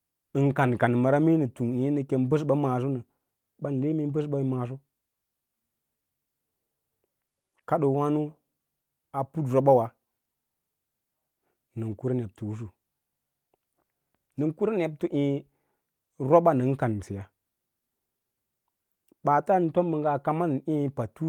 kam ramməra mee nə tung en ne kan bəsəba maasənə ɓan le me bəsə yimaaso kadoowano a put robawa nən kare nebtoꞌusu, nən kura nebto eẽ roɓa nən kansəya. Naata tom ɓə ngaa kaman eẽ patukya